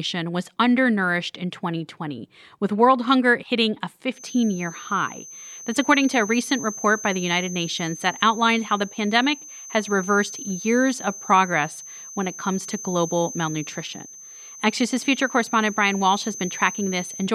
was undernourished in 2020, with world hunger hitting a 15 year high. That's according to a recent report by the United Nations that outlined how the pandemic has reversed years of progress when it comes to global malnutrition. Axios' future correspondent Bryan Walsh has been tracking this and